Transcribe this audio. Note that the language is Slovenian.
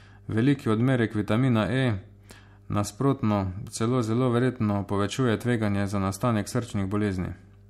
Veliki odmerki vitamina E, nasprotno, celo zelo verjetno povečujejo tveganje za nastanek srčnih bolezni.